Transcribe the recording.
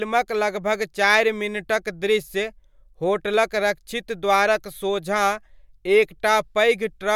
फिल्मक लगभग चारि मिनटक दृश्य, होटलक रक्षित द्वारक सोझाँ एक टा पैघ